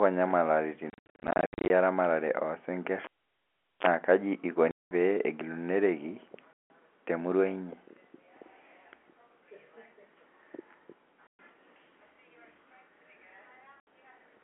nyamalaratin natii eramatare oo sinkirr naa kaji ikoni pee egilunoreki te emurua inyi